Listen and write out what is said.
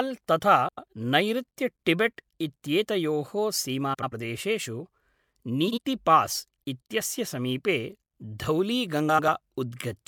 तथा नैरृत्यटिबेट् इत्येतयोः सीमाप्रदेशेषु नीतिपास् इत्यस्य समीपे धौलीगङ्गा उद्गच्छति।